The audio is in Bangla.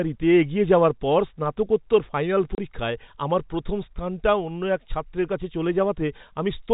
এগিয়ে যাওয়ার পর স্নাতকোত্তরের ফাইনাল পরীক্ষায় আমার প্রথম স্থানটা অন্য এক ছাত্রের কাছে চলে যাওয়াতে আমি